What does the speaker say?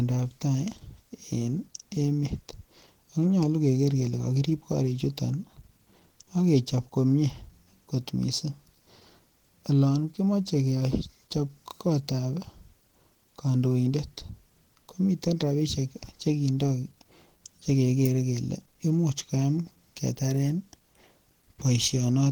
pandap tai en emet, onyolu Keker kele kokirib kitu chuton akechob komie kor missing. Yon kimoche kechob kotab kondoindet komiten rabishek chekindoo chekere kele imuch koyam ketaren boishoniton